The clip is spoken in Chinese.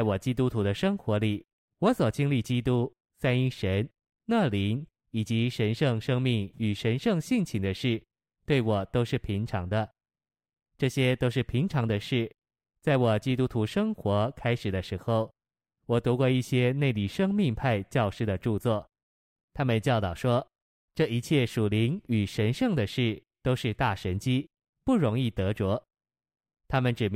我基督徒的生活里，我所经历基督、三一神、那林以及神圣生命与神圣性情的事，对我都是平常的。这些都是平常的事，在我基督徒生活开始的时候，我读过一些内里生命派教师的著作，他们教导说，这一切属灵与神圣的事都是大神机，不容易得着。他们指